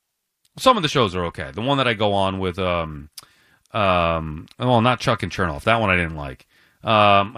Some of the shows are okay. The one that I go on with um um well not Chuck and Chernoff. That one I didn't like. Um,